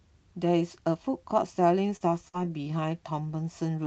there is a food court selling Salsa behind Thompson's